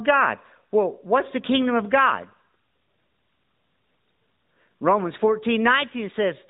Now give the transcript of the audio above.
God. Well, what's the kingdom of God? Romans 14 19 says,